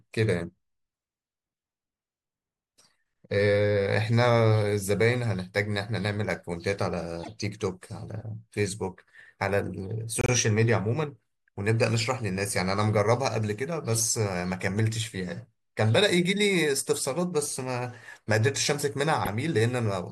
كده يعني آه، احنا الزباين هنحتاج ان احنا نعمل اكونتات على تيك توك على فيسبوك على السوشيال ميديا عموما ونبدأ نشرح للناس يعني انا مجربها قبل كده بس آه، ما كملتش فيها كان بدأ يجي لي استفسارات بس ما ما قدرتش امسك منها عميل لان انا